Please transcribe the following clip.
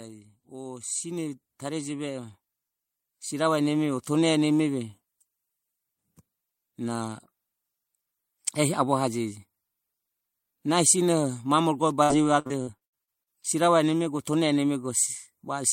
jajeje o sine tario jeve oho o siravae neme ve oho o tone nemeve na ehi avohajeje nahi sinoho mamo go bajevadoho siravae o tone nemevego va o